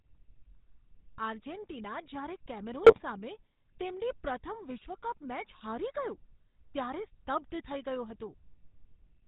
Argentina જ્યારે Cameroon સામે તેમની પ્રથમ વિશ્વ કપ મેચ હારી ગયું, ત્યારે સ્તબ્ધ થઈ ગયું હતું.